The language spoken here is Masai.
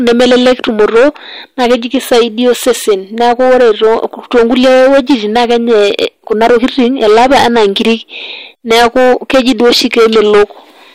nemelelek tumoto na keji kisaidia osesen niaku ore toonkulie wuejitin na kenyae kuna tokitin ele apa anaa nkirik niaku keji duo oshi kemelok